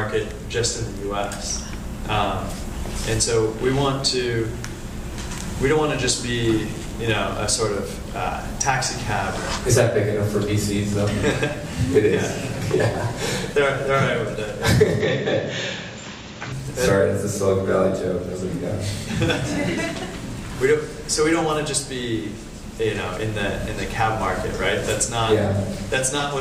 market just in the U.S. Um, and so we want to we don't want to just be you know, a sort of uh, taxi cab. Is that big enough for VCs though? it is. Yeah. yeah. They're, they're all right with it. Sorry, it's a Silicon Valley joke. That's we got. we don't, so we don't want to just be, you know, in the in the cab market, right? That's not yeah. that's not what